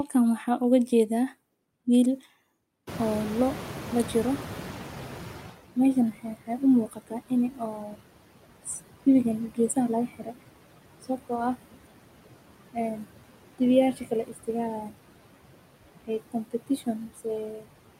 Halkan waxa uga jeeda wiil oo loo la jiro meeshana waxay u muuqata inee oo dibigani geesaha laga xiriir. Sabtoo ah aan dibi yaasha kala istagalaan. Waxay competition si